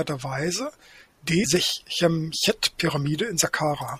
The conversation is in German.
Weise dem Sechemchet-Pyramide in Sakkara.